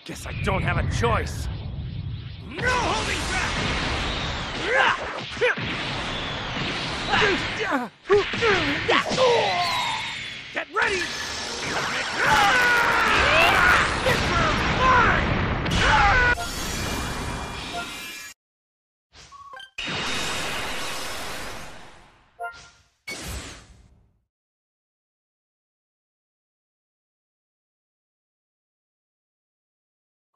Guess I don't have a choice. No holding back! Get ready!